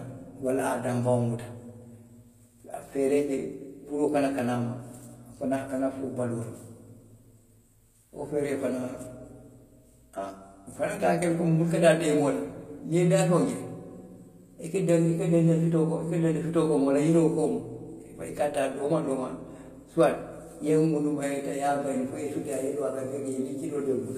walla a ye a danpaŋo muta a ka feeree ke puru wo kana kana a ma. a fanaŋ ka lafi wo baluo le la. Wo feeree fanaŋ, a, nfanaŋ ka a ke le ko. Nbuka taa deemoo la, niŋ i ye daafeŋo je. i ka deŋ, i ka dende le fitoo koto, ika dende fitoo koomaa, walla yiroo koomaa, i ka taa doomaw doomaŋ. suwati, i ye ŋunuma, i ye a bayindi fo i ye sutuyaa, i ye loo. i yeloo kuŋ, niŋ kidoo be i bulu